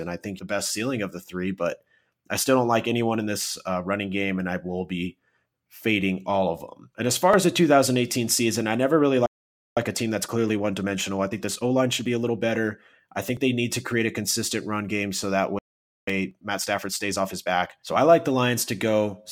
I think the best ceiling of the three, but I still don't like anyone in this uh, running game, and I will be fading all of them. And as far as the 2018 season, I never really like a team that's clearly one dimensional. I think this O line should be a little better. I think they need to create a consistent run game so that way Matt Stafford stays off his back. So I like the Lions to go